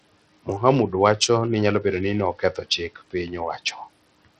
Mohamud wacho ni nyalo bedo ni noketho chik piny owacho,